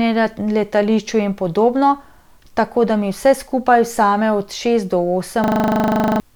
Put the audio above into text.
na letališču in podobno, tako da mi vse skupaj vzame od šest do osem